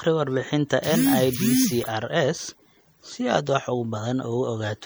warbixinta NIDCRs si aad wax badan uga ogaato